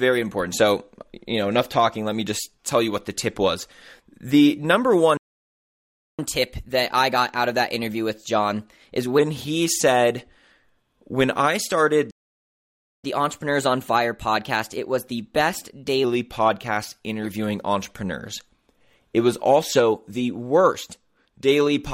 very important. So, you know, enough talking. Let me just tell you what the tip was. The number one tip that I got out of that interview with John is when he said, When I started the Entrepreneurs on Fire podcast, it was the best daily podcast interviewing entrepreneurs. It was also the worst daily